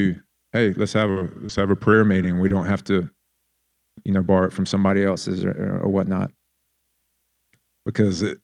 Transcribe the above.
hey, let's have a, let's have a prayer meeting. We don't have to, you know, borrow it from somebody else's or, or, or whatnot because it,